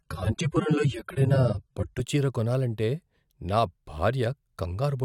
కాంచీపురంలో ఎక్కడైనా పట్టు చీర కొనాలంటే నా భార్య కంగారుపడుతుంది.